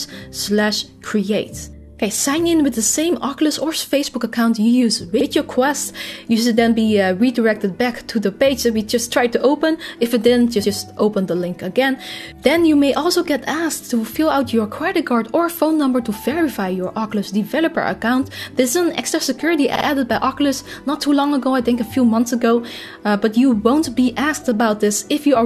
slash create. Okay, sign in with the same Oculus or Facebook account you use with your Quest. You should then be uh, redirected back to the page that we just tried to open. If it didn't, just open the link again. Then you may also get asked to fill out your credit card or phone number to verify your Oculus developer account. This is an extra security added by Oculus not too long ago, I think a few months ago. Uh, but you won't be asked about this if you